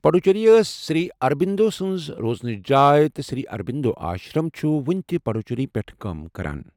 پڈوچیری ٲس سری اروبِندُو سنٛز روزنٕچ جاے تہٕ سری اروبندو آشرم چھُ وُنہِ تہِ پڈوچیری پٮ۪ٹھ کٲم کران۔